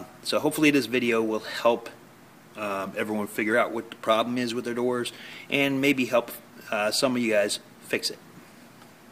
so hopefully this video will help um, everyone figure out what the problem is with their doors and maybe help uh, some of you guys fix it.